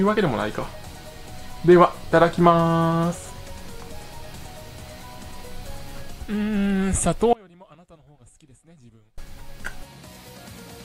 いうわけでもないかではいただきますうん砂糖